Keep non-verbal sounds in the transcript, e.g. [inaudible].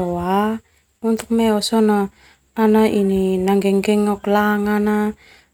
[unintelligible] untuk meo sona ana ini nanggenggengok langana,